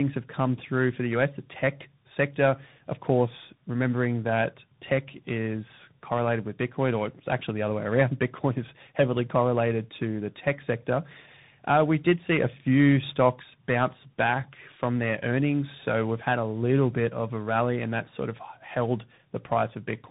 have come through for the US. The tech sector. Of course, remembering that tech is correlated with Bitcoin, or it's actually the other way around. Bitcoin is heavily correlated to the tech sector. Uh, we did see a few stocks bounce back from their earnings, so we've had a little bit of a rally, and that's sort of held the price of